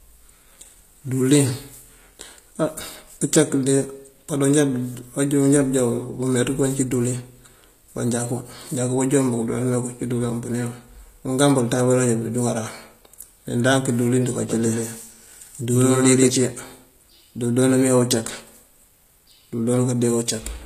Díwëlin á dëncak de báajoon adoojá bujá bëëmeeţ kooncíwí díwëlin, manjakú. Manjakú baanjon bujoţ mee kooncíwí díwëlin bëëmpëni ank. Ungambú tambën bëronje bëënjúŋaran, mee ndank díwëlin dúka cílí. Díwëlin uliyëk cí dul doome ucak, dul doonkáande ucak.